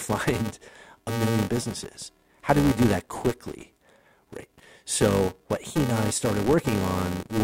find a million businesses? How do we do that quickly? Right. So, what he and I started working on